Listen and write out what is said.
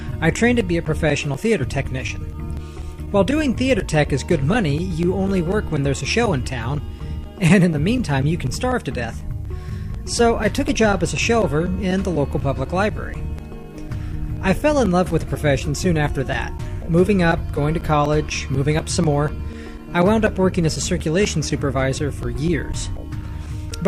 I trained to be a professional theater technician. While doing theater tech is good money, you only work when there's a show in town, and in the meantime, you can starve to death. So I took a job as a shelver in the local public library. I fell in love with the profession soon after that. Moving up, going to college, moving up some more, I wound up working as a circulation supervisor for years. But